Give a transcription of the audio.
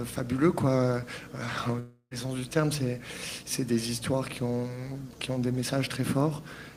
fabuleux, quoi. Euh, les sens du terme. C'est des histoires qui ont, qui ont des messages très forts.